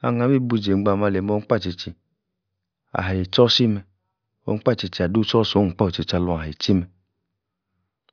Ahan-bi-bu-zei-gbah ah-meh-ali-meh-meh, ohn-kpah tchi-tchi, ahi-tchor si-meh, ohn-kpah tchi-tchi adu-sor-tchornh kpah tchi-tchi aluan-hi-tchi-meh,